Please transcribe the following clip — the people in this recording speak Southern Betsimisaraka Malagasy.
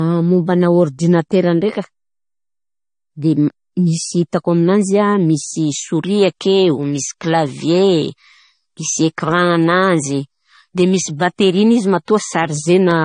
An Mombana ordinateur ndraika de m- misy hitako aminanzy an misy sourie akeo, misy clavier, misy ecran-ananzy, de misy batterieny izy matoa sarzena